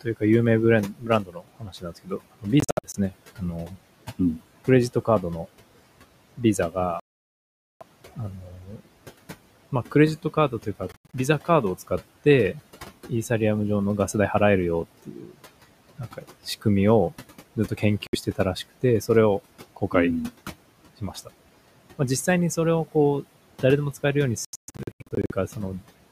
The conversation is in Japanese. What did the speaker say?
というか有名ブランドの話なんですけど、あのビザですね。あの、うん、クレジットカードのビザが、あの、まあ、クレジットカードというか、ビザカードを使って、イーサリアム上のガス代払えるよっていう、なんか仕組みをずっと研究してたらしくて、それを公開しました。うん、まあ、実際にそれをこう、誰でも使えるようにするというか、その